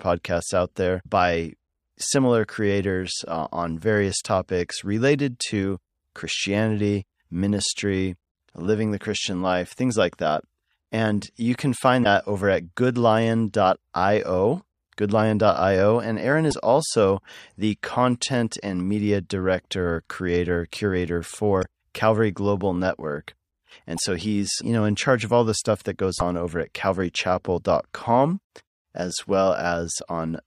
podcasts out there by similar creators uh, on various topics related to Christianity, ministry, living the Christian life, things like that. And you can find that over at goodlion.io, goodlion.io. And Aaron is also the content and media director, creator, curator for Calvary Global Network. And so he's, you know, in charge of all the stuff that goes on over at calvarychapel.com as well as on